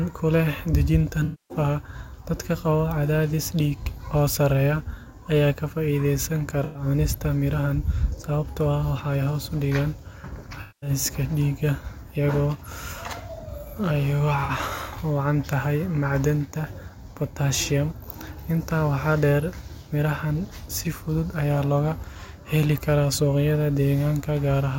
si fiican ula jaanqaadaan hilib digaag ama kalluun oo dhinac ah loogu daro. Cunto fududna waxay noqon kartaa marka la isku qaso French beans, basasha iyo ukun la shiilay. Cuntadaas waxay noqotaa mid nafaqo leh oo